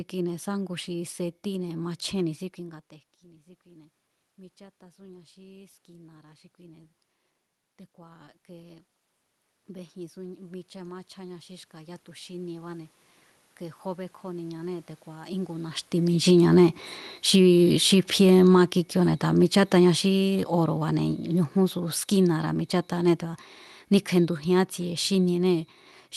kuine̱ sá ngu xi setíne̱ machjen ni̱síkui nga te̱ jki ni̱síkuine̱ michátasúña xí skina̱ra̱ xi kuine̱ te̱ku̱a̱ kee bejinsúña, mich. maíchjáña xí xka̱ yátuxíniebáne̱ ke jó békjóniñanée̱ te̱ku̱a̱ íngu naxti mijnchiñanée̱ xi xi fie ma kikioo̱ne̱ te̱ku̱a̱ michátaña xí oro̱ba̱ne̱ ñujúnsu skína̱ra̱ michátaanée̱ te̱ku̱a̱ níkjendujian ítsie xínienée̱ xi